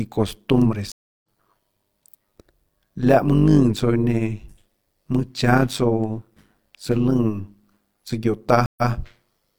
y costumbres, liáhã mønâ ðùnã tsouã iã nenã mønâ chánâ tsouã tsøã lùnã guioå taâ